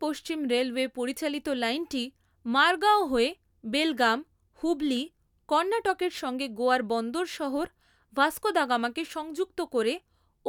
পশ্চিম railway পরিচালিত লাইনটি মারগাও হয়ে বেলগাম, হুবলি, কর্ণাটকের সঙ্গে গোয়ার বন্দর শহর ভাস্কো দা গামাকে সংযুক্ত করে